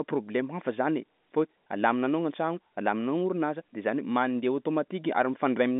problemo hafa zany e fa hoe alaminanaogny an-tsagno, alaminanao gny orinasa de zany hoe mandeha automatique ary mifandray amin'ny